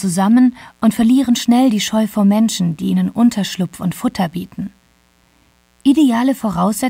zusammen und verlieren schnell die Scheu vor Menschen, die ihnen Unterschlupf und Futter bieten. Ideale Voraussetzungen